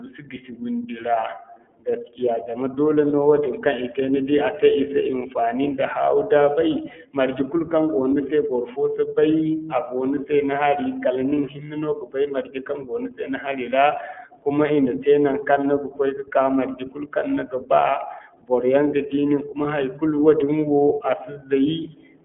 si gisi windi ra gaskiya. Zama doole no wadin kaŋ i te ni di a te i se hinfaani nda haawu-daabay marje kulu kaŋ go ni se barfo si bay ni di a go ni se ni hari kala nin hinne no gabay marje kaŋ go ni se ni hari ra, kuma i na te naŋkaŋ ni ga koy ka'ka marje kulu kaŋ ni ga baa, boryaŋ ga di nin kuma haikulu woodin wo a si zay,